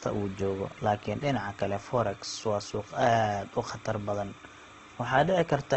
uu joogo. Laakiin dhinaca kale, Forex waa suuq aad u khatar badan. Waxaa dhici karta